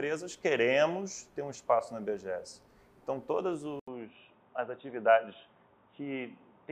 empresas, queremos ter um espaço na BGS. Então, todas os, as atividades que